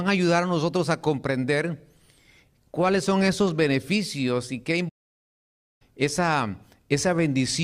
a ayudar a nosotros a comprender cuáles son esos beneficios y qué esa, esa bendición